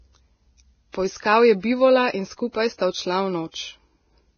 Poiskal je bivola in skupaj sta odšla v noč.